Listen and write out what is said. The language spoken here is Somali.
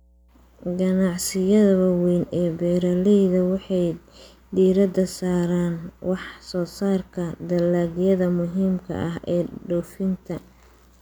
Ganacsiyada waaweyn ee beeralayda waxay diiradda saaraan wax-soosaarka dalagyada muhiimka ah ee dhoofinta.